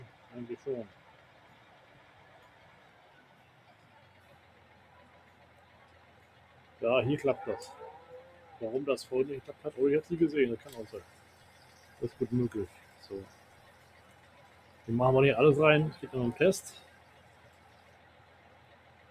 Eigentlich schon. Ja, hier klappt das. Warum das vorhin nicht klappt hat? Oh, ich habe sie gesehen. Das kann auch sein. Das ist gut möglich. So. Wir machen wir nicht alles rein. Es gibt noch einen Test.